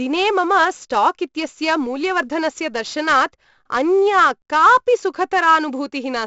दिने मम स्टाक् इत्यस्य मूल्यवर्धनस्य दर्शनात् अन्या कापि सुखतरानुभूतिः नास्ति।